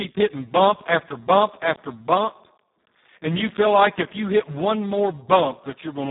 keep hitting bump after bump after bump, and you feel like if you hit one more bump that you're going to